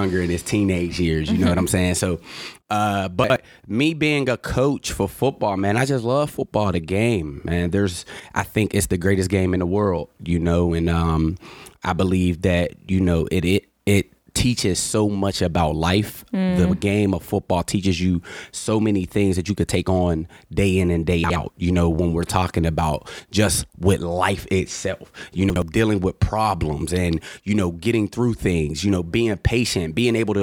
younger in his teenage years. You know what I'm saying? So, uh, but me being a coach for football, man, I just love football, the game, man. There's, I think it's the greatest game in the world, you know, and um, I believe that you know it it it teaches so much about life. Mm. The game of football teaches you so many things that you could take on day in and day out. You know, when we're talking about just with life itself, you know, dealing with problems and, you know, getting through things, you know, being patient, being able to